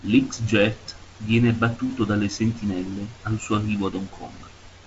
L'X-Jet viene abbattuto dalle Sentinelle al suo arrivo ad Hong Kong.